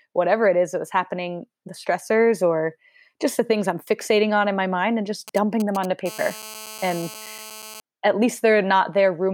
whatever it is that was happening the stressors or just the things i'm fixating on in my mind and just dumping them onto paper and at least they're not there